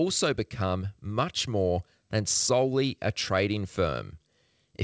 also become much more than solely a trading firm. If